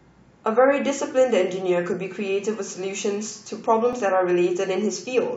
a very disciplined engineer could be creative with solutions to problems that are related to his field